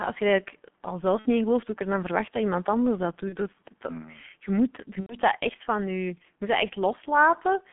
als je eigenlijk al zelf niet in gelooft, hoe ik er dan verwacht dat iemand anders dat doet. Dus dat, hmm. je, moet, je dat echt van je, moet dat echt loslaten.